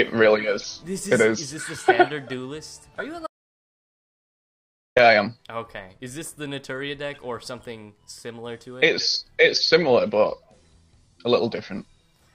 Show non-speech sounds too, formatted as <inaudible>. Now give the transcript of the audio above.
it really is. This is, it is. Is this the standard duelist? <laughs> Are you at Yeah, I am. Okay. Is this the Naturia deck or something similar to it? It's it's similar, but a little different.